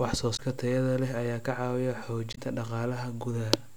Wax soo saarka tayada leh ayaa ka caawiya xoojinta dhaqaalaha gudaha.